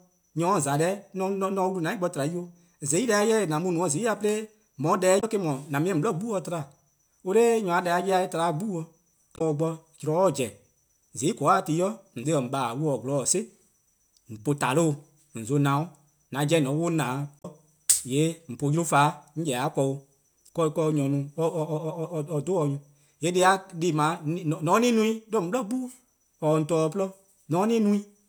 nyor :za deh-' 'on :se-' or wlu :dou'+ bo :to 'i 'o, :zai' deh-a 'jeh :an mu-a no 'de on 'ye-a :on deh-a' 'dhu, :an tba-eh 'de :on 'bli 'gbu dih, on 'da nyor-a deh-a 'ye-eh' eh tba 'de 'gbu dih, zorn bo :mor zorn zen, :zai :soon'-a beor-a ti 'i :on 'de-: :on :baa' :mor on :taa 'zorn 'si, :on po-uh tae-wluh, :on za-uh 'nyinor,:an 'jeh :mor :on 'wluh :na 'da, ken :yee' :on po-uh 'yluh 'fan, 'on :yeh-dih-a ken, ka nyor no or 'dhu 'o nyor, deh+ :daa :mor :an-a' no-ih 'de :on 'bli 'gbu :on :kpa-dih-a :porluh :mor :an-' no-ih